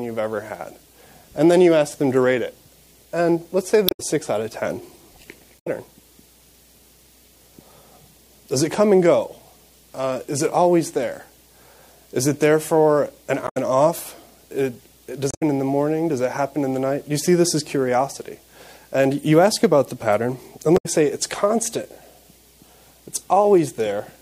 you've ever had. And then you ask them to rate it. And let's say 6 out of 10. pattern. Does it come and go? uh, is it always there? Is it there for an then off? It, does in the morning? Does it happen in the night? You see, this is curiosity. And you ask about the pattern, and say it's constant, it's always there,